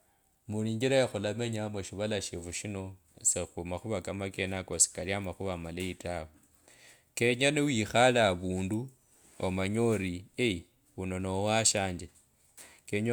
mushivala shefu shino esie khumakhuva kama kenako sikali amakhuvu amakeyi tawe. Kenye niwekhale avandu amanye ori wuno nowashanje kenye